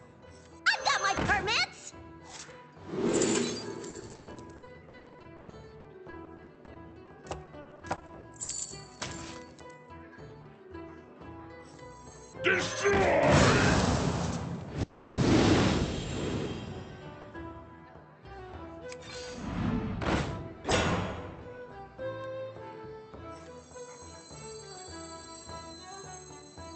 I've got my permits! Destroy!